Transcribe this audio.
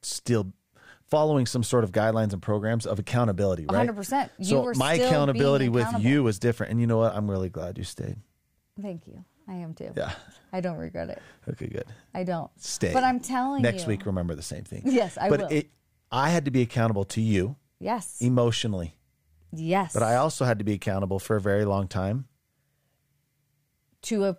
still following some sort of guidelines and programs of accountability, right? 100%. You so my accountability with you was different. And you know what? I'm really glad you stayed. Thank you. I am too. Yeah. I don't regret it. Okay, good. I don't. Stay. But I'm telling Next you. Next week, remember the same thing. Yes, I but will. It, I had to be accountable to you. Yes. Emotionally. Yes. But I also had to be accountable for a very long time. To a